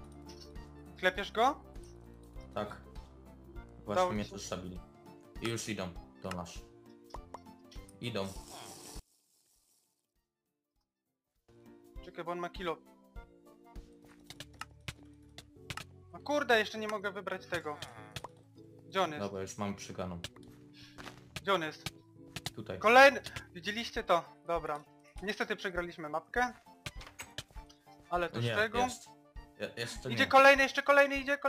Klepiesz go? Tak. Właśnie Dał mnie zostawili. I już idą, Tomasz. Idą. Czekaj, bo on ma kilo. A no kurde, jeszcze nie mogę wybrać tego. Gdzie on jest? Dobra, już mam przyganą. Gdzie on jest? tutaj. Kolejny... Widzieliście to? Dobra. Niestety przegraliśmy mapkę. Ale to z czego? jest. Je, Idzie nie. kolejny, jeszcze kolejny, idzie